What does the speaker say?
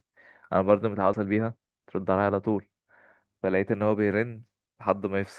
انا برضه متعود اتصل بيها ترد عليا على طول فلقيت ان هو بيرن لحد ما يفصل